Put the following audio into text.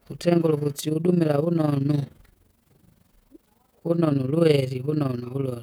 utengure ukusihudumira vunonu, vunonu lweri vunonu vulola,